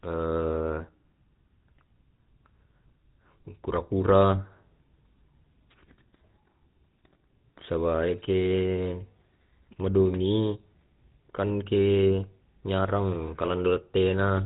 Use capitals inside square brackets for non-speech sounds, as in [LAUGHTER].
[HESITATION] kura-kura saba yake madomi i kan ke nyarang kalando lettena